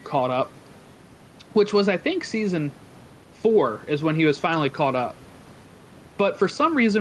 caught up, which was, I think, season four is when he was finally caught up. But for some reason,